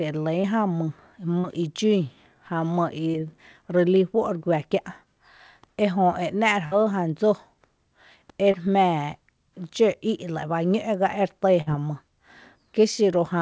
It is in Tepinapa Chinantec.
kie’ re lýn jan mý i dxún jan mý irelí juó’ ere guⱥ kiä’, ejö e ‘Nⱥ’ re jɇɇ jan dsóó ere jmⱥⱥ dxǿ lega bá í’ e ñǿ’ gá ere tɇɇ jan mý, kí xiru jan